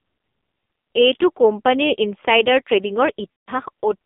এইটো কোম্পানীৰ ইনছাইডাৰ ট্ৰেডিঙৰ ইতিহাস